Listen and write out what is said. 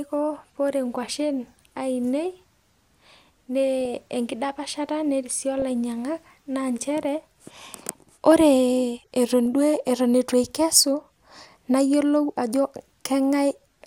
enaiko pee ore inkwashen ainei enkidapashata nerisio o lainyang'ak naa nchere, ore eton etu aikesu nayiolou ajo keng'ae